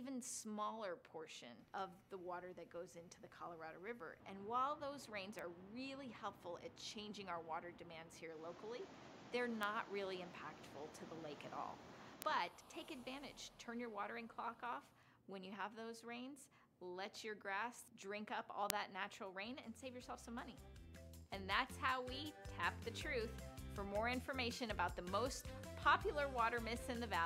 even smaller portion of the water that goes into the Colorado River. And while those rains are really helpful at changing our water demands here locally, they're not really impactful to the lake at all. But take advantage, turn your watering clock off when you have those rains, let your grass drink up all that natural rain and save yourself some money. And that's how we tap the truth. For more information about the most popular water myths in the